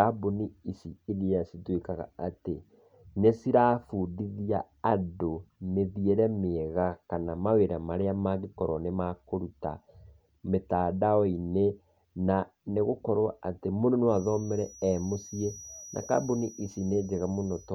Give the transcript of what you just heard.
kambuni ici iria cituĩkaga atĩ nĩ cira bundithia andũ mĩthiĩre mĩega, kana ma wĩra marĩa mangĩkorwo nĩ makũruta mĩtandao-inĩ na nĩ gũkorwo atĩ mũndũ no athomere e mũciĩ. Na kambuni ici nĩ njega mũno